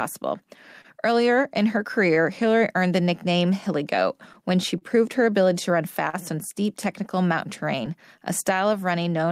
impossible. Earlier in her career, Hillary earned the nickname Hilly Goat when she proved her ability to run fast on steep technical mountain terrain, a style of running known